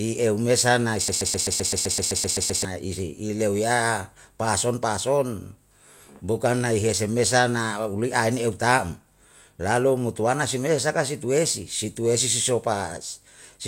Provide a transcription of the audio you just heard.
i eumesana na ileuya pason pason, bukan nai hesemesa na uli'a ini eu tam, lalu mutuana si mesa saka situesi, situesi sisopa